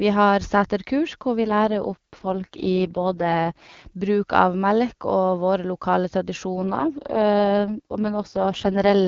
Vi har seterkurs hvor vi lærer opp folk i både bruk av melk og våre lokale tradisjoner og Men også generelle